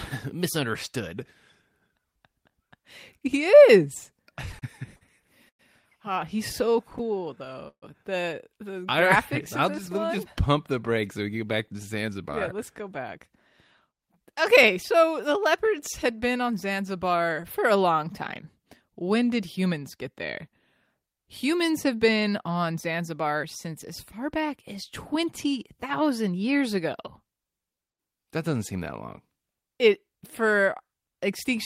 misunderstood. He is. Ah, he's so cool though. The the All graphics. I'll just one? let me just pump the brakes so we can get back to Zanzibar. Yeah, let's go back. Okay, so the leopards had been on Zanzibar for a long time. When did humans get there? Humans have been on Zanzibar since as far back as 20,000 years ago. That doesn't seem that long. It for extinction